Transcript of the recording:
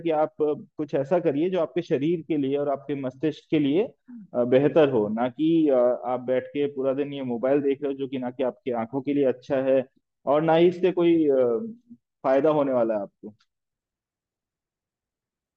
कि आप अ, कुछ ऐसा करिए जो आपके शरीर के लिए और आपके मस्तिष्क के लिए अ, बेहतर हो ना कि अ, आप बैठ के पूरा दिन ये मोबाइल देख रहे हो जो कि ना कि आपकी आंखों के लिए अच्छा है और ना ही इससे कोई अ, फायदा होने वाला है आपको